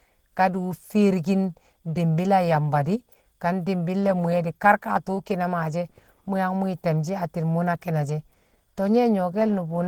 ka di wṵ feerkin di̱mbi̱l a yamba di̱ka di̱mbi̱l le̱ mwi̱ye̱ di̱ kar ka tṵṵ kina maashi e̱ mṵ yang mwi̱ te̱mshi̱ atti̱n muna ki̱nashe̱ to̱ nyi̱ we̱ nyo̱ke̱l mṵbṵ